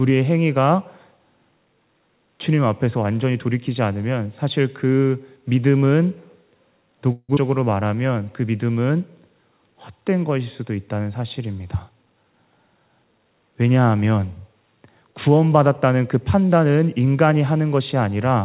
우리의 행위가 주님 앞에서 완전히 돌이키지 않으면 사실 그 믿음은 노골적으로 말하면 그 믿음은 헛된 것일 수도 있다는 사실입니다. 왜냐하면 구원받았다는 그 판단은 인간이 하는 것이 아니라